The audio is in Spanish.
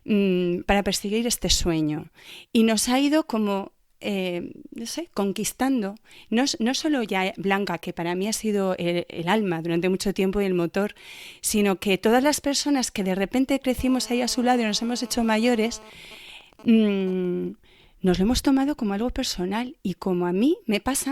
mm, para perseguir este sueño. Y nos ha ido como eh, no sé, conquistando, no, no, solo ya Blanca, que para mí ha sido el, alma durante mucho tiempo y el motor, sino que todas las personas que de repente crecimos ahí a su lado y nos hemos hecho mayores, mm, nos lo hemos tomado como algo personal y como a mí me pasa